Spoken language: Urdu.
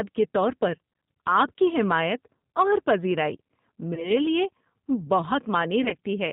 کے طور پر آپ کی حمایت اور پذیرائی میرے لیے بہت معنی رکھتی ہیں۔